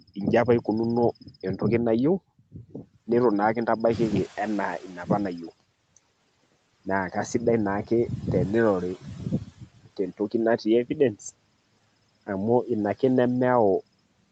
inchi opa eikununo entoki nayieu, neitu naa kintabaikiki anaa entoki apa nayiou. Naa keaisidai naake teneirori tentoki natii evidence amu Ina ake nemeyau